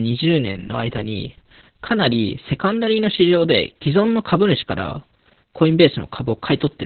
2020年の間にかなりセカンダリーの市場で既存の株主からコインベースの株を買い取って